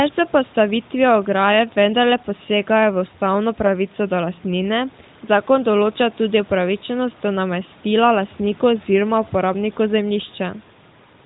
Ker s postavitvijo ograje vendarle posegajo v ustavno pravico do lastnine, zakon določa tudi upravičenost do nadomestila lastniku oziroma uporabniku zemljišča.